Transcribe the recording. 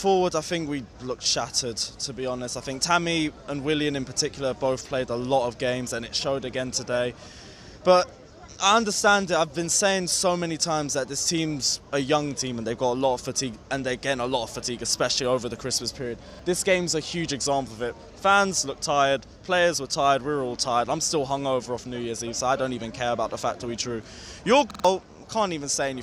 forward, I think we looked shattered, to be honest. I think Tammy and Willian in particular both played a lot of games and it showed again today. But I understand it. I've been saying so many times that this team's a young team and they've got a lot of fatigue and they're getting a lot of fatigue, especially over the Christmas period. This game's a huge example of it. Fans look tired, players were tired, we were all tired. I'm still hungover off New Year's Eve, so I don't even care about the fact that we drew. Your goal, can't even say